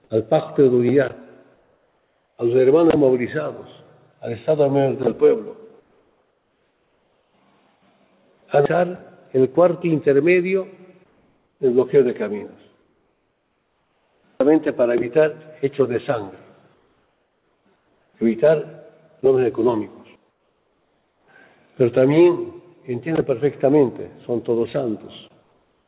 al pacto de unidad, a los hermanos están movilizados, al Estado Mayor del pueblo, analizar el cuarto intermedio el bloqueo de caminos, justamente para evitar hechos de sangre, evitar problemas económicos. Pero también entiende perfectamente, son todos santos.